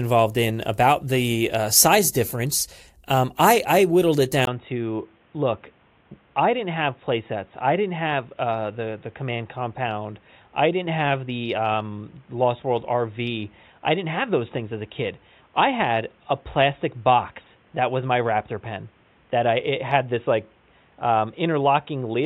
involved in about the uh, size difference um, I I whittled it down to look. I didn't have playsets. I didn't have uh, the the command compound. I didn't have the um, Lost World RV. I didn't have those things as a kid. I had a plastic box that was my Raptor pen. That I it had this like um, interlocking lid